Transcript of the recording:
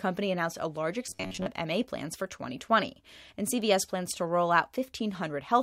company announced a large expansion of MA plans for 2020. And CVS plans to roll out 1,500 health